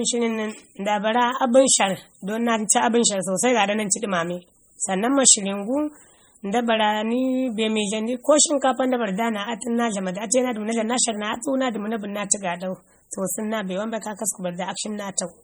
shirin nəni nda bara abən shar don nanci abən shar sosai gaaɗa nancu ɗəməme. Sannan ma shirin gu nda bara ni be mii dlam din ko shinkapa nda bari da naa atun naa dlama du, atu ye naa dəmu naa dlamu naa shar naa atu, naa dəmu naa bəni naa atu gaaɗau. To sən naabe wambai kaakasku bari daa akshin naa tau